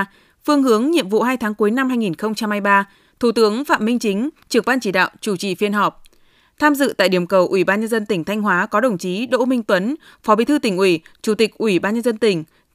phương hướng nhiệm vụ 2 tháng cuối năm 2023. Thủ tướng Phạm Minh Chính, trưởng ban chỉ đạo chủ trì phiên họp. Tham dự tại điểm cầu Ủy ban nhân dân tỉnh Thanh Hóa có đồng chí Đỗ Minh Tuấn, Phó Bí thư tỉnh ủy, Chủ tịch Ủy ban nhân dân tỉnh,